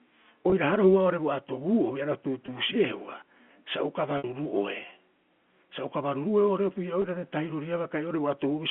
orira harohua oo'ore bo atoobuu'obi are o tuutuusi'ehua sa uka baruru'oe. Sa uka baruru'oe oo'orre opii'a oira tahiroriabaa kai oo'ore bo atoobuu'obi